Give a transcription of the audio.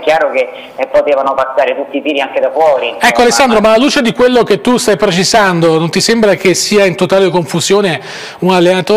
chiaro che potevano passare tutti i tiri anche da fuori. Insomma. Ecco Alessandro, ma alla luce di quello che tu stai precisando, non ti sembra che sia in totale confusione un allenatore